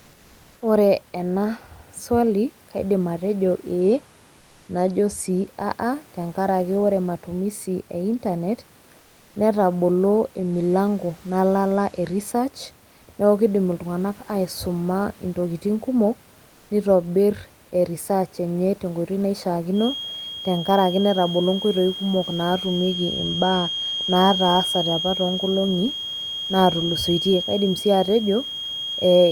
ore ena swali kaidim atejo ee najo sii a a tenkaraki ore matumisi e internet netabolo emilango nalala e research. neeku kidim iltunganka aisuma intokiitin kumok, neitobir e research enye tenkoitoi naishaakino. tenkaraki netabolo nkoitoi kumok naatumieki imbaa naataasate apa too nkolong'i natulusoitie. kaidim sii ataejo